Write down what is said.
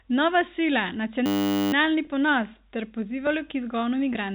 "Nova sila, nacionalni ponos" ter pozivali k izgonu